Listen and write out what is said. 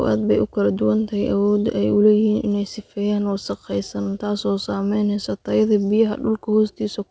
aad bay ugu kala duwan tahay awoodda ay u leeyihiin inay sifeeyaan wasakhaysan, taasoo saamaynaysa tayada biyaha dhulka hoostiisa